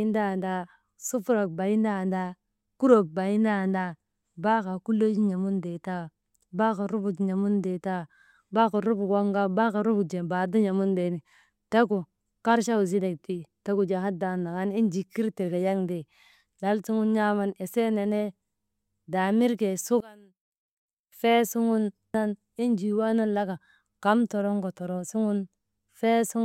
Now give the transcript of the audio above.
tan ndaa, sufurak bayin tandaa, kurok bayin tanndaa, baahaa kulley ju n̰amun tee taa, baahak rubu ju n̰amuntee taa, baahak rubu waŋ kaa, baahak rubu mbaar ti n̰amun tee ti, tegu karchay zitek ti, tegu jaa hadaa waŋ naŋaanu enjii kir tirka yaŋte, lal suŋun n̰aaman esee nenee daamirgee sukan, fee suŋun, enjii waanan laka kam toroŋka, toroo suŋun fee